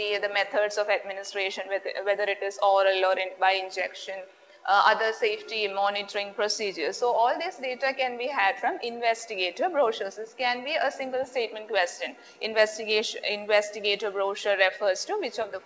the methods of administration, whether it is oral or in, by injection, uh, other safety monitoring procedures. So all this data can be had from investigator brochures. This can be a single statement question. Investigation, investigator brochure refers to which of the